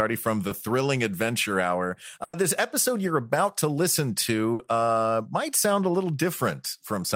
from the Thrilling Adventure Hour. Uh, this episode you're about to listen to uh, might sound a little different from some